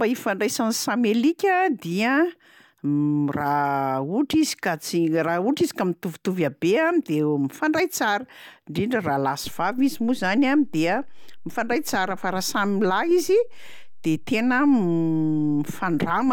ifandraisan'ny samy alika dia raha ohatra izy ka tsy- raha ohatra izy ka mitovitovy habe a de mifandray tsara, ndrindra raha lahy sy vavy izy moa zany a dia mifandray tsara, fa raha samy lahy izy de tena mifandramatra